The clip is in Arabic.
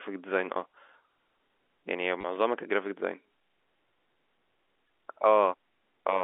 ديزاين اه يعني معظمها كانت جرافيك ديزاين اه اه